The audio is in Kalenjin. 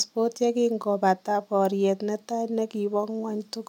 pasipot ye kingopata bariet netai ne kibo ngwony tukul